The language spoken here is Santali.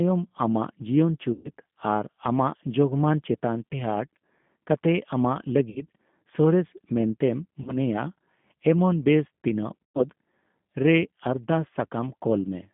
ᱟᱢᱟᱜ ᱡᱤᱭᱚᱱ ᱪᱩᱨᱤᱛ ᱟᱨ ᱟᱢᱟᱜ ᱡᱳᱜᱢᱟᱱ ᱪᱮᱛᱟᱱ ᱴᱮᱸᱦᱟᱴ ᱠᱟᱛᱮ ᱟᱢᱟᱜ ᱞᱟᱹᱜᱤᱫ ᱥᱚᱨᱮᱥ ᱢᱮᱱᱛᱮᱢ ᱢᱚᱱᱮᱭᱟ ᱮᱢᱚᱱ ᱵᱮᱥ ᱛᱤᱱᱟᱹᱜ ᱨᱮᱭ ᱟᱨᱫᱟᱥ ᱥᱟᱠᱟᱢ ᱠᱳᱞ ᱢᱮ ᱾